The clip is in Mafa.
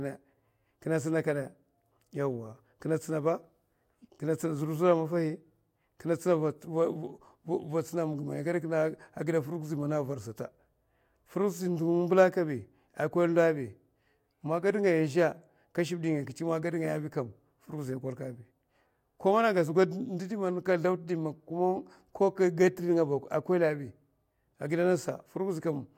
kina kina tsina kudu yawa kina tsing ba, kina tsina a maffahi vi tsina miga mai gada kina a gida firkuzi mana var sata, firkuzisa ndou in mbila kabi a kwel ndou bi ma gad ngaya azha ku shib dingaya kufa man gad ngaya bi firkuzi ya a kwelkabi ko mana a gas ka ndou indi man ka sldaw tidi ningwe ko gad tiring ba a kwelabi firkuzi sa, firkuzi kam